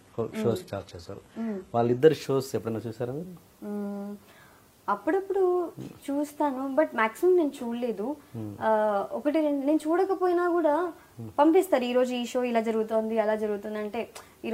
show start చేశారు వాళ్ళిద్దరు shows ఎప్పుడైనా చూసారా మీరు అప్పుడప్పుడు చూస్తాను బట్ మాక్సిమం నేను చూడలేదు ఒకటి నేను చూడకపోయినా కూడా పంపిస్తారు ఈరోజు ఈ షో ఇలా జరుగుతుంది అలా జరుగుతుంది అంటే